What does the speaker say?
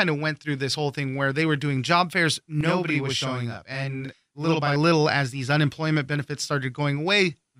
of went through this whole thing where they were doing job fairs, nobody was showing up. And little by little as these unemployment benefits started going away,